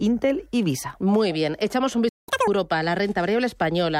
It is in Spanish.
Intel y Visa. Muy bien, echamos un vistazo a Europa, la renta variable española.